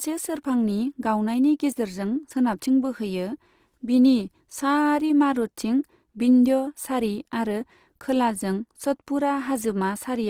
सेरफांनि गावनायनि गेजेरजों सोनाबथिं बोहोयो, बिनि साआरि मारुथिं विंध्य सारि आरो खोलाजों सतपुड़ा हाजोमा सारिआ